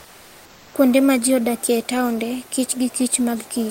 Kuonde ma ji odakie e taonde, kich gi kich mag kich.